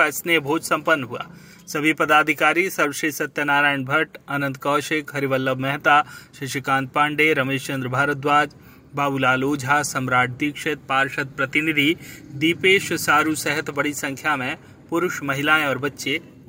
का स्नेह भोज संपन्न हुआ सभी पदाधिकारी सर्वश्री सत्यनारायण भट्ट अनंत कौशिक हरिवल्लभ मेहता शशिकांत पांडे रमेश चंद्र भारद्वाज बाबूलाल ओझा सम्राट दीक्षित पार्षद प्रतिनिधि दीपेश सारू सहित बड़ी संख्या में पुरुष महिलाएं और बच्चे